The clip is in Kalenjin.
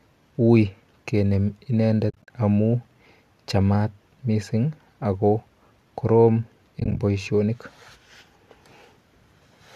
ui kenem inendet amun chamat mising ako korom eng boishonik.